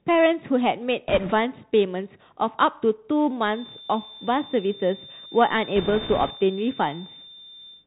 parents who had made advanced payments of up to two months of bus services were unable to obtain refunds